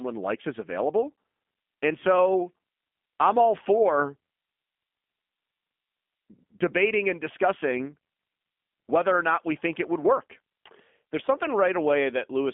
likes is available. And so I'm all for debating and discussing whether or not we think it would work. There's something right away that Louis